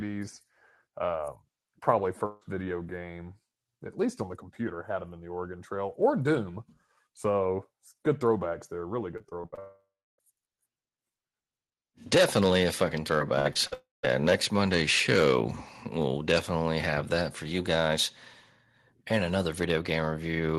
80s, uh, um, probably first video game, at least on the computer, had them in the Oregon Trail or Doom. So good throwbacks there, really good throwbacks. Definitely a fucking throwback. So yeah, next Monday's show we'll definitely have that for you guys. And another video game review